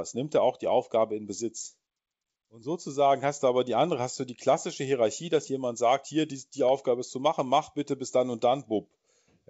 nimmt er auch die Aufgabe in Besitz. Und sozusagen hast du aber die andere, hast du die klassische Hierarchie, dass jemand sagt, hier, die, die Aufgabe ist zu machen, mach bitte bis dann und dann, bub.